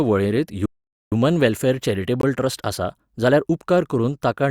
वळेरेंत human welfare charitable trust आसा, जाल्यार उपकार करून ताका